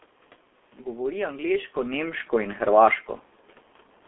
Govori angleško, nemško in hrvaško.